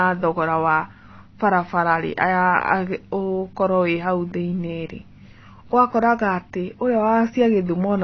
thogora wa barabara-rĩ, aya gũkorwo wĩ hau thĩiniĩ-rĩ, ũgakoraga atĩ, ũrĩa wa cia Gĩthumo wona